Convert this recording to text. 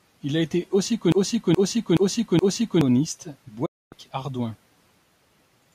Il a été aussi connu l'accordéoniste Bois Sec Ardoin.